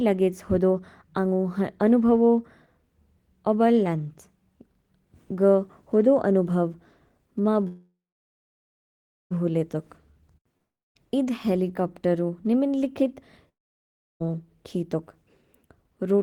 लागेच हदौ आंगु अनुभवो औबल लानच, ग हदौ अनुभव मा भूलेतोक। ईद हेलिकॉपटरउ निम्नलिखित खितौक,